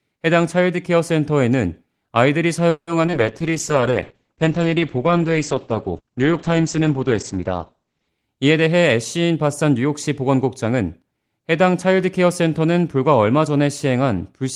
해당 차일드케어 센터에는 아이들이 사용하는 매트리스 아래 펜타닐이 보관돼 있었다고 뉴욕타임스는 보도했습니다. 이에 대해 애쉬인 바산 뉴욕시 보건국장은 해당 차일드케어 센터는 불과 얼마 전에 시행한 불시